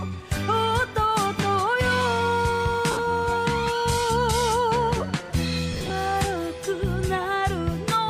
よ悪くなるの